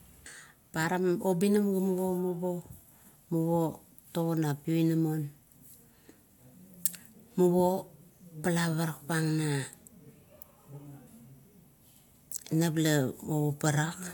paro obinam gamavo, gamuvo, muvo o tago na pioinamon. Muvo pala parakpang na naep o paparak,